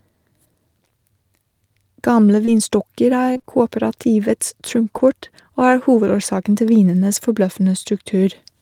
Gamle vinstokker er kooperativets trumfkort, og er hovedårsaken til vinenes forbløffende struktur.